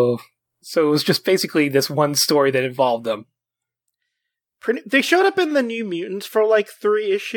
So it was just basically this one story that involved them. Pretty, they showed up in the New Mutants for like three